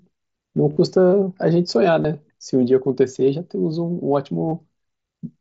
não custa a gente sonhar, né? Se um dia acontecer, já temos um, um ótimo